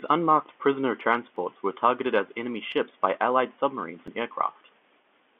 unmarked prisoner transports were targeted as enemy ships by Allied submarines and aircraft.